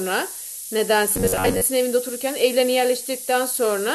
nedense mesela annesinin evinde otururken evlerine yerleştirdikten sonra